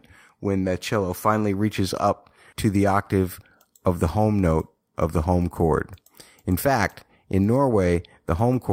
when that cello finally reaches up to the octave of the home note of the home chord. In fact, in Norway, the home